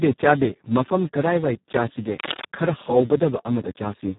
ꯆꯥꯗꯦ ꯃꯐꯝ ꯀꯔꯥꯏꯋꯥꯏ ꯆꯥꯁꯤꯒꯦ ꯈꯔ ꯍꯥꯎꯒꯗꯕ ꯑꯃꯗ ꯆꯥꯁꯤ꯫